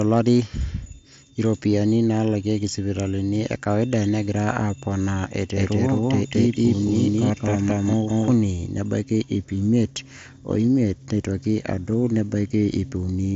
tolari iropiyiani naalakieki sipitali ekawaida negira aapona aterru te ip uni oartam ookuni nebaiki ipi imiet oimiet neitoki adou nebaiki ip uni